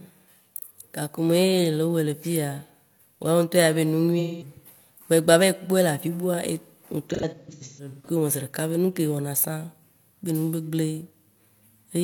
Gakeme ye ele wɔe le fiya, wò ya wò ŋtɔ, ya be enu nyui vɔ ye gba va yi kpɔe le afibua, wò ŋtɔ adoe dzesi le ɖokuiwo me zi ɖeka be, nu ke ye wɔna sã, be nu gbegble ye,